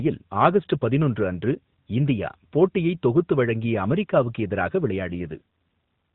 August பதினொன்று அன்று, India, போட்டியைத் தொகுத்து வழங்கிய அமெரிக்காவுக்கு எதிராக விளையாடியது.